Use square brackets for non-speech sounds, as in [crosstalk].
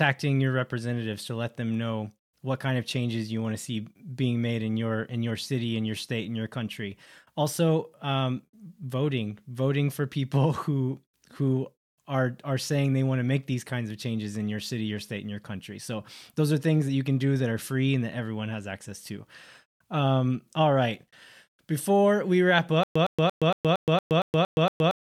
contacting your representatives to let them know what kind of changes you want to see being made in your in your city in your state in your country also, um, voting, voting for people [laughs] who who are are saying they want to make these kinds of changes in your city, your state, and your country. So those are things that you can do that are free and that everyone has access to. Um, all right. Before we wrap up,